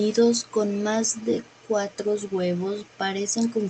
Nidos con más de cuatros huevos parecen